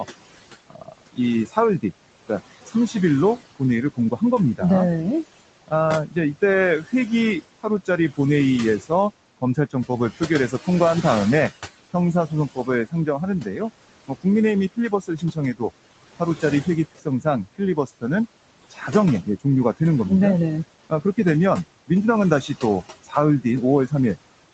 어, 이 사흘 뒤 그러니까 30일로 본회의를 공고한 겁니다. 네. 아, 이제 이때 회기 하루짜리 본회의에서 검찰청법을 표결해서 네. 통과한 다음에 형사소송법을 상정하는데요. 뭐 국민의힘이 필리버스터 신청해도 하루짜리 회기 특성상 필리버스터는 자정에 예, 종료가 되는 겁니다. 네네. 아, 그렇게 되면 민주당은 다시 또 사흘 뒤인 5월 3일